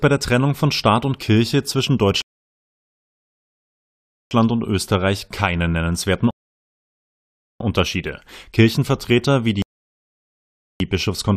bei der Trennung von Staat und Kirche zwischen Deutschland und Österreich keine nennenswerten Unterschiede. Kirchenvertreter wie die